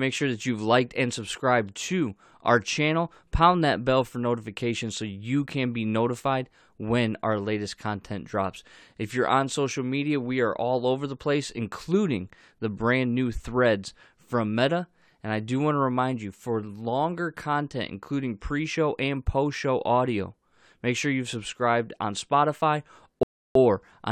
make sure that you've liked and subscribed to our channel, pound that bell for notifications so you can be notified when our latest content drops. If you're on social media, we are all over the place, including the brand new threads from Meta. And I do want to remind you for longer content, including pre show and post show audio, make sure you've subscribed on Spotify or on